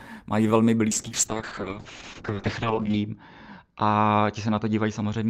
mají velmi blízký vztah eh, k technologiím a ti se na to dívají samozřejmě